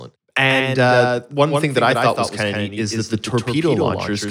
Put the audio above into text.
And uh, one thing that I thought was kind of neat is that the torpedo launchers